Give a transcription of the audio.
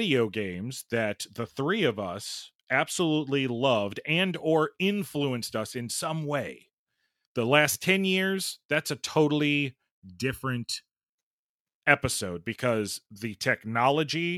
video games that the three of us absolutely loved and or influenced us in some way the last 10 years that's a totally different episode because the technology